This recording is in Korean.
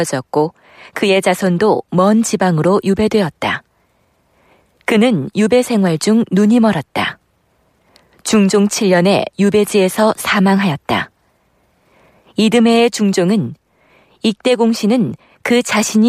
옮겨졌고 그의 자손도 먼 지방으로 유배되었다. 그는 유배 생활 중 눈이 멀었다. 중종 7년에 유배지에서 사망하였다. 이듬해의 중종은 익대공신은 그 자신이